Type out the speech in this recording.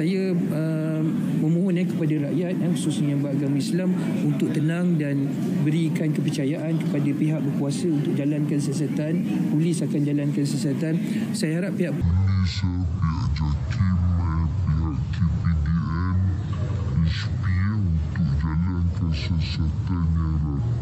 saya uh, memohon eh, kepada rakyat eh, khususnya yang beragama Islam untuk tenang dan berikan kepercayaan kepada pihak berkuasa untuk jalankan siasatan. Polis akan jalankan siasatan. Saya harap pihak polis, eh, pihak JAKIM, eh, pihak KPDN, HP eh, untuk jalankan siasatan yang rapi.